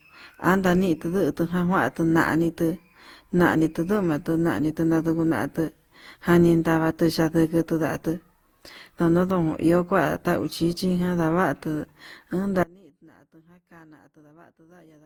anda nii ngudutu nanjuana nii tunanitu nanito ndomoto nanitu tundamatu jani nadvatu tinukutu yatuu jani ndunu ihó, kua tau chichijan ndava tu kuandu uun